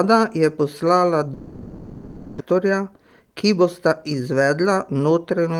je poslala inšpektorja, ki bosta izvedla notranjo